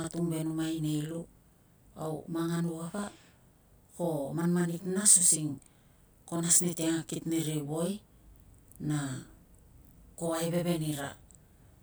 matung ve numan nei lu. Au mang anu kapa ko manmanik nas using ko nas ni teng akit niri voi, na ko aiveven ira.